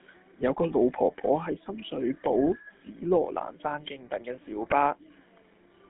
有個老婆婆喺深水埗紫羅蘭山徑等緊小巴